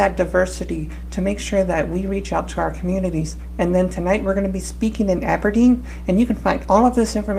that diversity to make sure that we reach out to our communities. And then tonight we're going to be speaking in Aberdeen, and you can find all of this